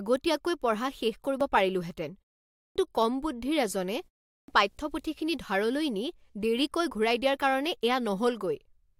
আগতীয়াকৈ পঢ়া শেষ কৰিব পাৰিলোহেঁতেন কিন্তু কম বুদ্ধিৰ এজনে পাঠ্যপুথিখিনি ধাৰলৈ নি দেৰিকৈ ঘূৰাই দিয়াৰ কাৰণে এয়া নহ'লগৈ।